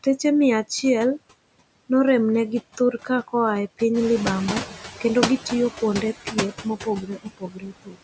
Lakteche mia achiel noromnegi thurka koae piny libamba kendo gitiyo kuonde thieth mopogre opogre thurka.